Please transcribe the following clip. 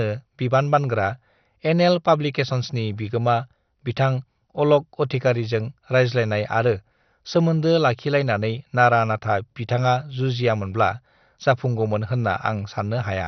बिबान बानग्रा N L पाब्लिकेसनसृनि बिगोमा बिथां अलक अधिकारीजों रायज्लायनाय आरो सोमोन्दो लाखिलायनानै नारा नाथा बिथाङा जुजियामोनब्ला जाफुंगौमोन होन्ना आं साननो हाया